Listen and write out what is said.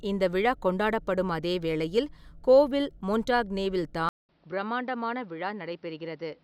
இந்த விழா கொண்டாடப்படும் அதே வேளையில், கோவில் மொன்டாக்னேவில் தான் பிரமாண்டமான விழா நடைபெறுகிறது.